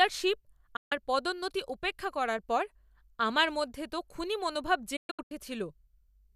Leadership আমার পদোন্নতি উপেক্ষা করার পর আমার মধ্যে তো খুনী মনোভাব জেগে উঠেছিল।